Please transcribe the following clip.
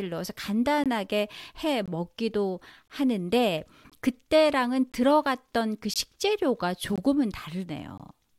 넣어서 간단하게 해 먹기도 하는데 그때랑은 들어갔던 그 식재료가 조금은 다르네요.